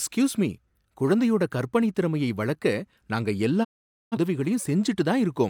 Excuse me? குழந்தையோட கற்பனைத் திறமையை வளக்க நாங்க எல்லா உதவிகளையும் செஞ்சுக்கிட்டுதான் இருக்கோம்.